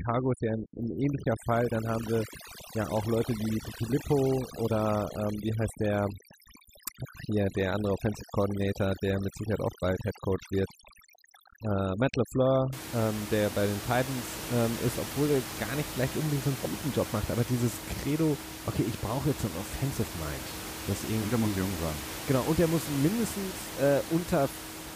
Chicago ist ja ein, ein ähnlicher Fall. Dann haben wir ja auch Leute wie De Filippo oder ähm, wie heißt der ach hier, der andere Offensive Coordinator, der mit Sicherheit auch bald Head Coach wird, äh, Matt LeFleur, ähm, der bei den Titans ähm, ist, obwohl er gar nicht vielleicht unbedingt so einen guten Job macht, aber dieses Credo, okay, ich brauche jetzt so einen Offensive Mind. Das irgendwie, und der muss jung sein. Genau, und der muss mindestens äh, unter